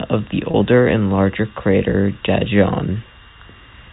of the older and larger crater Danjon.